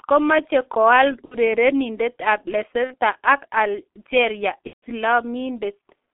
komache koal urerenindet ab Leicester ak Algeria islamindet .